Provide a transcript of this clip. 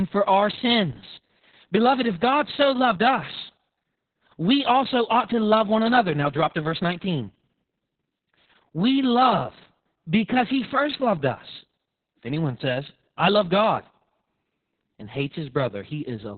for our sins. Beloved, if God so loved us, we also ought to love one another. Now drop to verse 19. We love because he first loved us. If anyone says, I love God and hates his brother, he is a